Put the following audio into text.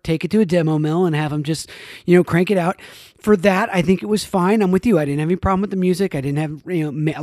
take it to a demo mill and have him just you know crank it out. For that, I think it was fine. I'm with you. I didn't have any problem with the music. I didn't have you know a